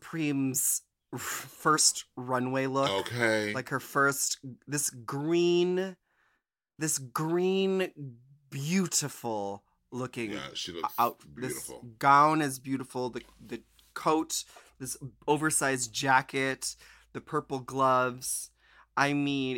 Supremme's first runway look? Okay. Like her first, this green, this green, beautiful looking yeah, she looks out. Beautiful. This gown is beautiful. The the coat, this oversized jacket, the purple gloves. I mean,